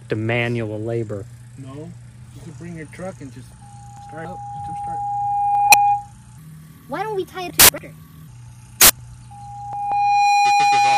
to manual labor. No. You could bring your truck and just up. Just start. Why don't we tie it Raptor? We could give up.